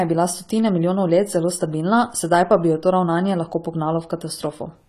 je bila stotine milijonov let zelo stabilna, sedaj pa bi jo to ravnanje lahko pognalo v katastrofo.